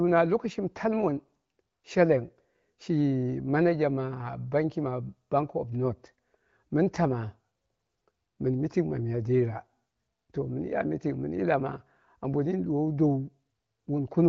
kaduna lokoshimi talmon shelleng shi manager ma bankima bank of north mɨn taama mɨn meeting ma miya dera to mɨn ya meeting mɨn yilama ambo nini ɗowu dowu wun kunung